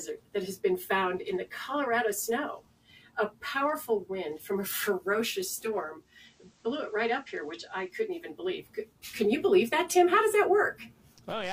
desert that has been found in the Colorado snow. A powerful wind from a ferocious storm blew it right up here, which I couldn't even believe. Can you believe that, Tim? How does that work? Oh